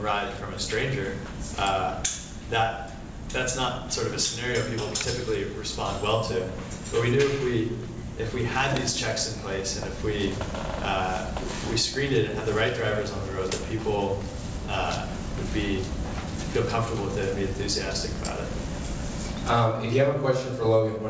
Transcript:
ride from a stranger? Uh, that that's not sort of a scenario people typically respond well to. But we knew if we if we had these checks in place and if we uh, we screened it and had the right drivers on the road, that people uh, would be feel comfortable with it and be enthusiastic about it. Um, if you have a question for Logan, why